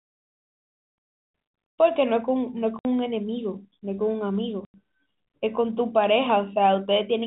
Porque no es con, no es con un enemigo, no es con un amigo. eh, con tu pareja, o sea, ustedes tienen